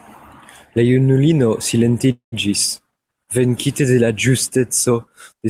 La junulino silentiĝis, venkite de la ĝusteco de